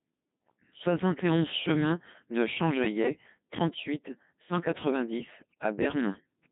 soixante et onze chemin de Champ Jaillet, trente-huit, cent quatre-vingt-dix à Bernin